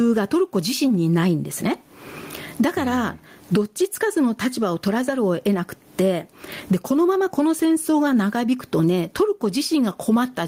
裕がトルコ自身にないんですね。だから、どっちつかずの立場を取らざるを得なくってでこのままこの戦争が長引くとねトルコ自身が困った